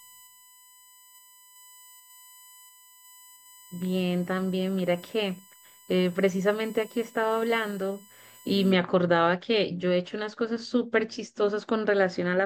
Bien, también. Mira que eh, precisamente aquí estaba hablando y me acordaba que yo he hecho unas cosas súper chistosas con relación a la